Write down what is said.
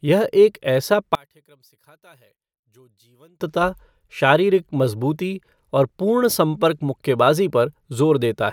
यह एक ऐसा पाठ्यक्रम सिखाता है जो जीवंतता, शारीरिक मजबूती और पूर्ण संपर्क मुक्केबाजी पर जोर देता